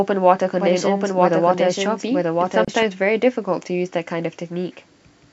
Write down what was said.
but in open water conditions where the water is choppy it's sometimes very difficult to use that kind of technique